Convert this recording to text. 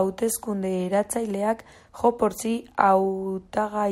hauteskunde eratzaileak JxSí hautagaitzarik